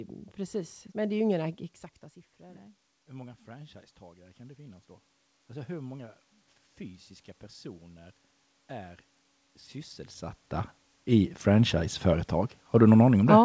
precis. Men det är ju inga exakta siffror. Nej. Hur många franchisetagare kan det finnas då? Alltså hur många fysiska personer är sysselsatta i franchiseföretag. Har du någon aning om det? Ja,